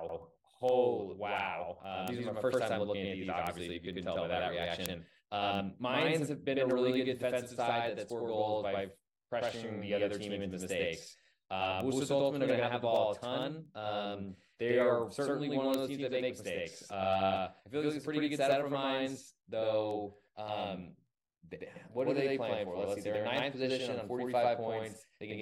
Holy wow. Uh, these are my first time looking at these, obviously, if you couldn't tell by that reaction. Um, Mainz have been a really good defensive side that score goals by pressuring the other team into mistakes. Uh, Borussia Dortmund are going to have the ball a ton. Um, they are certainly one of those teams that make mistakes. Uh, I feel like it's a pretty good setup for Mainz, though. Um, what are they playing for? Let's see. They're in ninth position on 45 points. They can